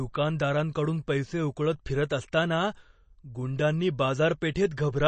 दुकानदारांकडून पैसे उकळत फिरत असताना गुंडांनी बाजारपेठेत घबराट